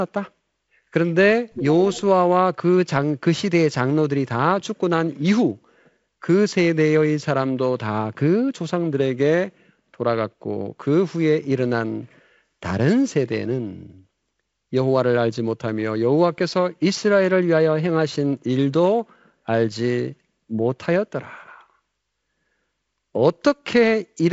그런데 요수아와 그, 장, 그 시대의 장로들이 다 죽고 난 이후 그 세대의 사람도 다 그 조상들에게 돌아갔고 그 후에 일어난 다른 세대는 여호와를 알지 못하며 여호와께서 이스라엘을 위하여 행하신 일도 알지 못하였더라. 어떻게 이런